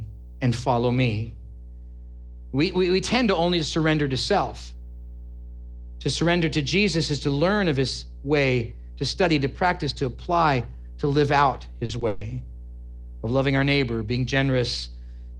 and follow me. We, we, we tend to only surrender to self. To surrender to Jesus is to learn of his way, to study, to practice, to apply, to live out his way of loving our neighbor, being generous,